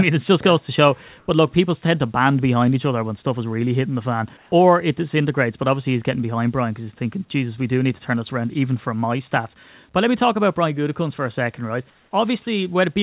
mean, it just goes to show. But look, people tend to band behind each other when stuff is really hitting the fan or it disintegrates. But obviously, he's getting behind Brian because he's thinking, Jesus, we do need to turn this around, even from my stats. But let me talk about Brian Gutekunst for a second, right? Obviously, whether be